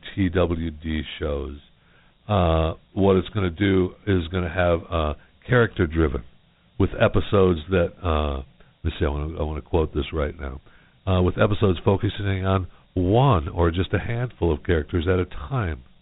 TWD shows. Uh, what it's going to do is going to have character driven with episodes that let me see. I want to I want to quote this right now. with episodes focusing on one or just a handful of characters at a time